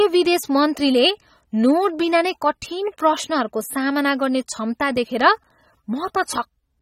विदेश मन्त्रीले नोटबिना नै कठिन प्रश्नहरूको सामना गर्ने क्षमता देखेर म त छक्क